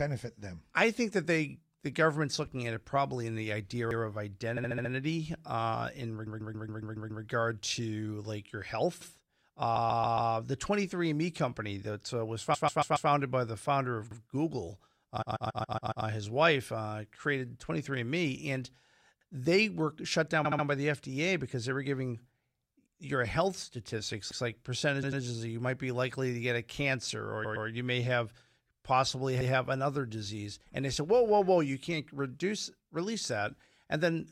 benefit them? I think that they the government's looking at it probably in the idea of identity uh, in regard to like your health. Uh, the 23andMe company that uh, was founded by the founder of Google, uh, his wife, uh, created 23andMe, and they were shut down by the FDA because they were giving your health statistics, like percentages that you might be likely to get a cancer or you may have possibly have another disease. And they said, whoa, whoa, whoa, you can't reduce release that. And then